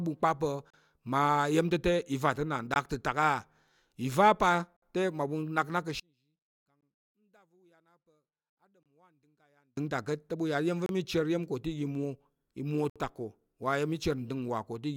ɓu kpa pa̱ mma iya̱ ta̱ te iva ta̱ nna nɗaktətak á- ìva pa̱ te mmaɓu nna u nak na ka̱ ashe nzhi kang nda va̱ u ya na pa̱ a ɗom nwa ndəng kang a ya ndəng ta ka̱t, te ɓu ya iya̱m mi cher iya̱m ko te i ga i mwo, i mwo atak ko iya̱m va̱ mi cher ndəng ko te i ga mwo atak ko wa mi cher ndəng nwà ko te i